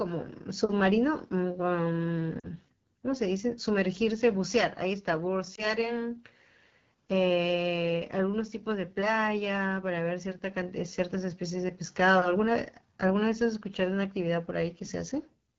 como submarino, mm, um, ¿cómo se dice? Sumergirse, bucear, ahí está, bucear en... eh, algunos tipos de playa para ver cierta cante- ciertas especies de pescado. ¿Alguna, alguna vez has escuchado una actividad por ahí que se hace?